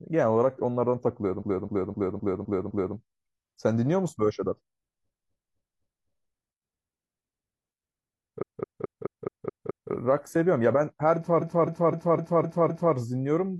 Genel olarak onlardan takılıyordum. Sen dinliyor musun böyle şeyler? Rock seviyorum. Ya ben her tarz dinliyorum